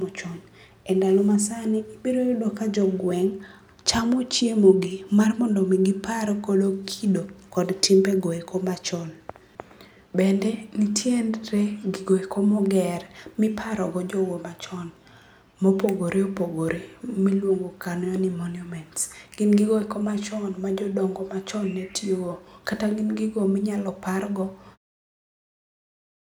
chon. Endalo ma sani iboyudo ka jogueng' chamo chiemo gi mar mondo mi gipar godo kido kod timbego eko machon. Bende nitiere gigo eko moger miparogo jogo machon mopogore opogore miluongo kanyo ni monuments, gin gigo eko machon ma jodongo machon netiyogo kata gin gigo minyalo pargo jogo mane nitie e piny